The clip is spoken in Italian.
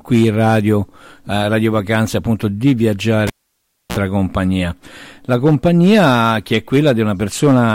qui in radio, eh, Radio Vacanze, appunto di viaggiare nostra compagnia. La compagnia che è quella di una persona